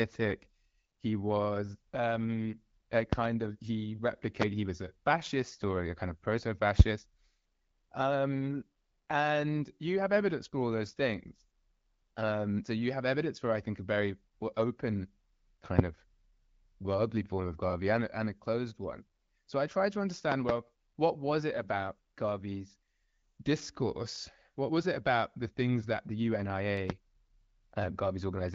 he was um, a kind of he replicated. He was a fascist or a kind of proto-fascist, um, and you have evidence for all those things. Um, so you have evidence for, I think, a very open kind of worldly form of Garvey and, and a closed one. So I tried to understand, well, what was it about Garvey's discourse? What was it about the things that the UNIA uh, Garvey's